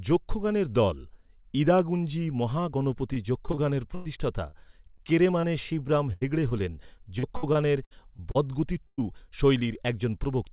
যক্ষগানের দল, ইদাগুঞ্জি মহাগণপতি যক্ষগানের প্রতিষ্ঠাতা কেরেমানে শিবরাম হেগড়ে হলেন যক্ষগানোয বদগুতিট্টু শৈলীর একজন প্রবক্তা।